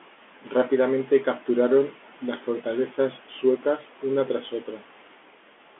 Rápidamente capturaron las fortalezas suecas una tras otra.